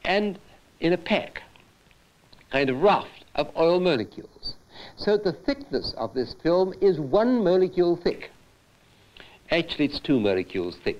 and in a pack, kind of raft of oil molecules. So the thickness of this film is one molecule thick. Actually, it's two molecules thick,